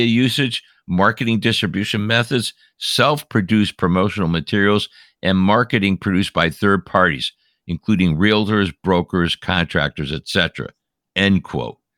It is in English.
usage, marketing distribution methods, self-produced promotional materials, and marketing produced by third parties, including realtors, brokers, contractors, etc. End quote.